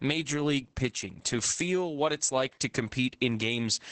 major league pitching, to feel what it's like to compete in games